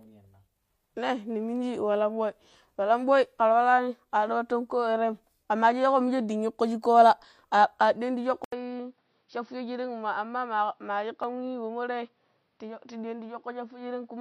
ne minimji wallan ɓoi, wallan ɓoi kar wallani kar batton ko wei tayem kama sheke minje dan iko shicko walla, ar diyan ta shocko shappusho sheren ma amma mashikam nin womo tayeh ti di yan ta shocko shappu sheren, kuma